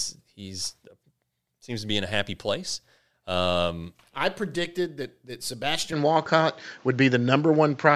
he's seems to be in a happy place. Um, I predicted that that Sebastian Walcott would be the number one